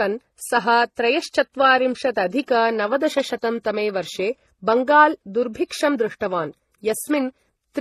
सन् सः त्रयश्चत्वारिंशदधिक नवदशशतं तमे वर्षे बङ्गाल दुर्भिक्षं दृष्टवान्, यस्मिन्